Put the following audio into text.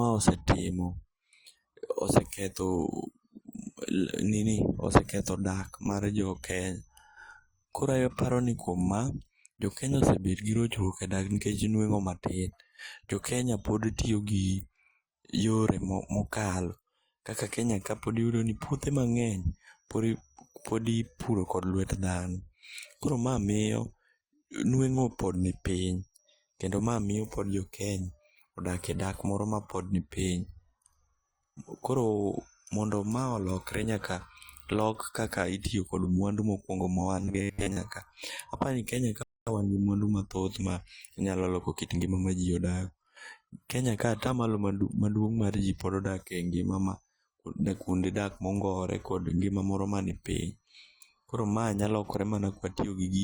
ma osetimo, oseketho dak mar jokenya. Koro aparo ni kuom mano, jokenya osebet gi rochruok e dak niwach nweng'o matin. To kenya pod tiyo gi yore mokalo kaka kenya ka pod iyudo ni puothe mang'eny pod ipuro kod lwet dhano. Koro ma miyo nweng'o pod nipiny kendo ma miyo pod jokenya odak e dak moro mapod nipiny. Koro mondo ma olokre nyaka lok kaka itiyo kod mwandu mopongo mo mawan go e Kenya ka. Apani Kenya ka wan gi mwandu mathoth manyalo loko kit ngima ma ji odak. Kenya ka atamalo maduong' mar ji pod odak e ngima ,odak kwonde dak mongowore kod ngima moro manipiny. Koro ma nyalo lokore mana kwatiyo gi gik